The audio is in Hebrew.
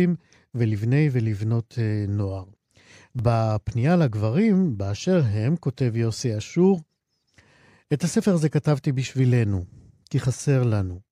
ולבני ולבנות אה, נוער. בפנייה לגברים, באשר הם, כותב יוסי אשור, את הספר הזה כתבתי בשבילנו, כי חסר לנו.